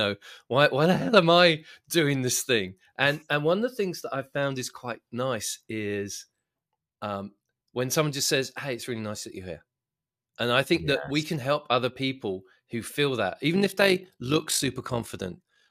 know, why, why the hell am I doing this thing? And, and one of the things that I've found is quite nice is um, when someone just says, hey, it's really nice that you're here. And I think yes. that we can help other people who feel that, even if they look super confident,